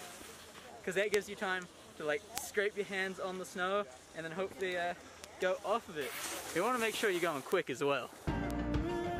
Cause that gives you time to like scrape your hands on the snow and then hopefully uh, go off of it. You wanna make sure you're going quick as well.